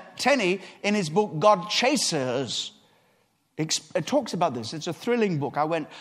Tenney, in his book God Chasers, it uh, talks about this. It's a thrilling book. I went